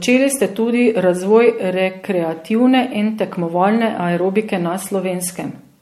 Začeli ste tudi razvoj rekreativne in tekmovalne aerobike na Slovenskem.